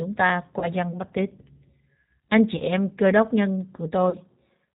chúng ta qua dân bắp tít. Anh chị em cơ đốc nhân của tôi,